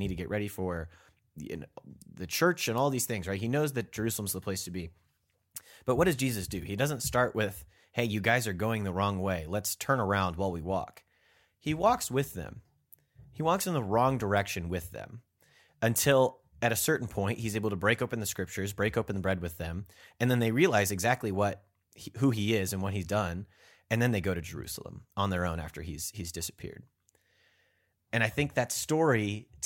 need to get ready for you know, the church and all these things, right? He knows that Jerusalem's the place to be. But what does Jesus do? He doesn't start with, "Hey, you guys are going the wrong way. Let's turn around while we walk." He walks with them. He walks in the wrong direction with them until at a certain point, he's able to break open the scriptures, break open the bread with them, and then they realize exactly what who he is and what he's done, and then they go to Jerusalem on their own after he's he's disappeared. And I think that story